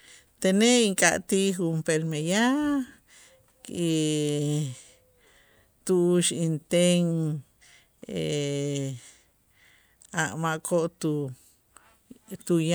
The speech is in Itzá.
Tenej ink'atij junp'eel meyaj tu'ux inten a' makoo' tu- tuyaab'